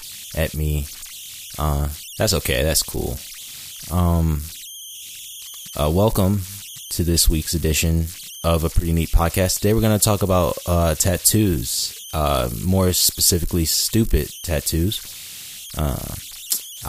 at me. Uh, that's okay. That's cool. Um, uh, welcome to this week's edition of a pretty neat podcast. Today we're going to talk about uh, tattoos, uh, more specifically, stupid tattoos. Uh, I